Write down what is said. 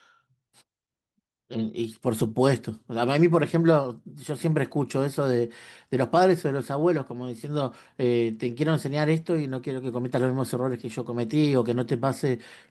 En- Y por supuesto. A mí, por ejemplo, yo siempre escucho eso de, de los padres o de los abuelos, como diciendo, eh, te quiero enseñar esto y no quiero que cometas los mismos errores que yo cometí o que no te pase